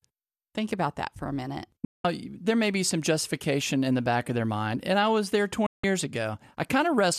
Think about that for a minute. there may be some justification in the back of their mind. And I was there 20 years ago. I kind of wrestled